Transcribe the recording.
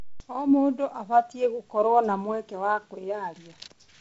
O mũndũ abatiĩ gũkorwo na mweke wa kwĩyaria.